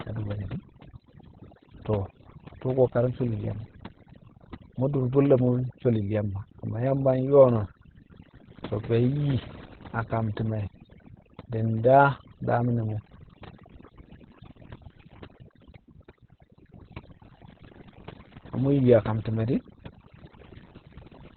ka di̱ we̱ne̱ di̱, to̱, tṵko̱ kar nsholil Yamba. Mu̱ dur bu̱lle̱ mo̱ nsholil Yamba. Amma Yamba nyo̱o̱ no̱ so̱ be̱e̱ nyi a kam ti̱me̱ di̱ ndaa daam ne̱ mo̱. Na mṵ nyi a kam ti̱me̱ di̱,